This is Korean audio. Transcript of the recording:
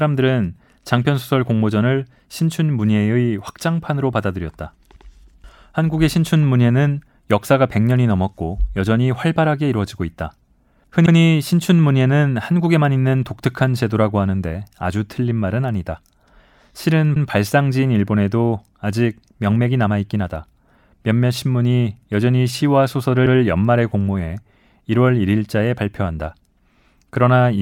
사람들은 장편소설 공모전을 신춘문예의 확장판으로 받아들였다. 한국의 신춘문예는 역사가 100년이 넘었고 여전히 활발하게 이루어지고 있다. 흔히 신춘문예는 한국에만 있는 독특한 제도라고 하는데 아주 틀린 말은 아니다. 실은 발상지인 일본에도 아직 명맥이 남아있긴 하다. 몇몇 신문이 여전히 시와 소설을 연말에 공모해 1월 1일자에 발표한다. 그러나